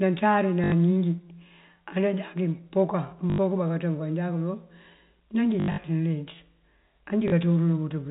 nanţari ná anín njí anajáka pokan mëmpok bá kaţënku. Ajákul o nanjí jáaţa nëleenţ ají kaţú wul buţ